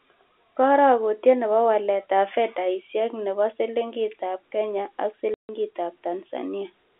Karogutiet ne po waletap fedaisiek ne po siliingitap Kenya ak silingiitap tanzania